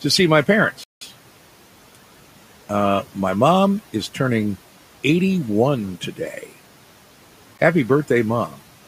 to see my parents. Uh, my mom is turning 81 today. Happy birthday, mom.